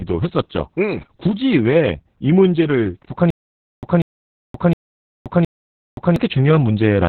했었죠. 음. 굳이 왜 이 문제를 북한이 중요한 문제라는